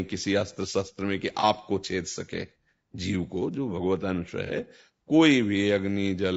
किसी अस्त्र शस्त्र में कि आपको छेद सके जीव को जो भगवत अंश है कोई भी अग्नि जल